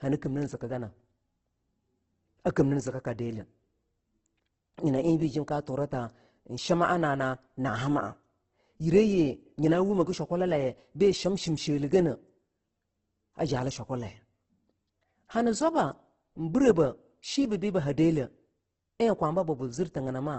hani kimnin ziki gana a kiminin zikaka deleh nyina enbe jimka turita en shima a na na nii hamai yireyi nyina wume gishiwakulaya bii shim shim sheligana a jali shwakula laye hani zwaba en bire be shibe bi ba ha deleh en kwababu bii zir hinginama